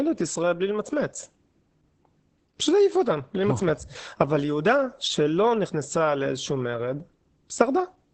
את ישראל בלי למצמץ. פשוט העיפו אותם, בלי למצמץ. אבל יהודה, שלא נכנסה לאיזשהו מרד, שרדה.